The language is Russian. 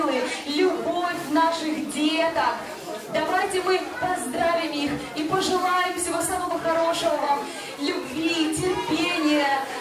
любовь в наших деток. Давайте мы поздравим их и пожелаем всего самого хорошего вам. Любви, терпения,